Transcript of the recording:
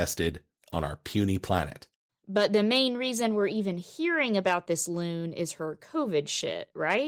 manifested on our puny planet. But the main reason we're even hearing about this loon is her COVID shit, right?